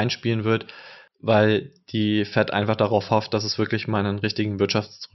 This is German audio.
reinspielen wird, weil die Fed einfach darauf hofft, dass es wirklich mal einen richtigen Wirtschaftsrückgang